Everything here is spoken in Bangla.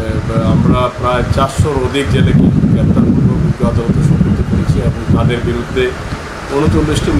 আমরা প্রায় চারশোর অধিক জেলেকে গ্রেপ্তার করব আজকে আদালতে সম্পৃক্ত করেছি এবং তাদের বিরুদ্ধে উনচল্লিশটি